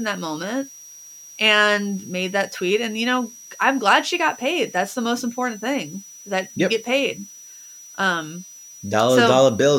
in that moment and made that tweet. And you know, I'm glad she got paid. That's the most important thing. That yep. you get paid. Um dollar so, dollar bills,